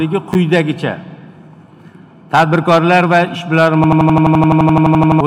quyidagicha tadbirkorlar va ishbilarmonlar